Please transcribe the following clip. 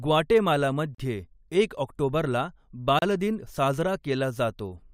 ग्वाटेमालामध्ये एक ऑक्टोबरला बालदिन साजरा केला जातो.